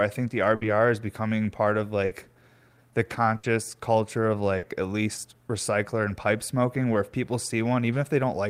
I think the RBR is becoming part of like the conscious culture of like at least recycler and pipe smoking, where if people see one, even if they don't like